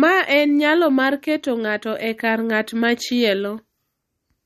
Ma en nyalo mar keto ng’ato e kar ng’at machielo.